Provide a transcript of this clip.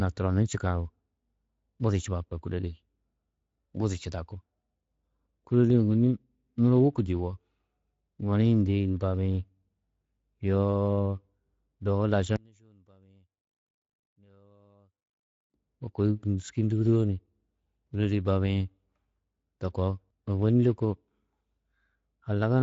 turonnu čîkã budi čubapi kûloli-ĩ, budi čidaku, kûloli-ĩ ôwonni muro wôku yugɔ, goni-ĩ hi ndeî ni babiĩ, yoo dohu laša nîšo ni babiĩ, yoo kôi dûski ndûgudoo ni kûloli babiĩ to koo, ôwonni lôko halagana-ã